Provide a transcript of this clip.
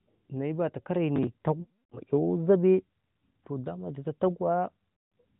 nai bata taguwani ƙyawa zame toh dama ditoh taguwa